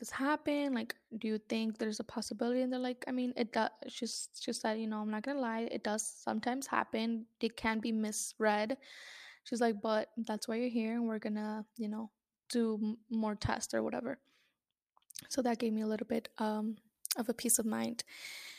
this happen? Like, do you think there's a possibility? And they're like, I mean, it does. She's she said, you know, I'm not gonna lie, it does sometimes happen. It can be misread. She's like, but that's why you're here, and we're gonna, you know, do m- more tests or whatever. So that gave me a little bit um, of a peace of mind.